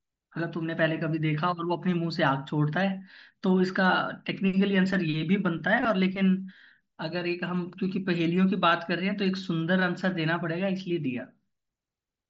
अगर तुमने पहले कभी देखा और वो अपने मुंह से आग छोड़ता है तो इसका टेक्निकली आंसर ये भी बनता है और लेकिन अगर एक हम क्योंकि पहेलियों की बात कर रहे हैं तो एक सुंदर आंसर देना पड़ेगा इसलिए दिया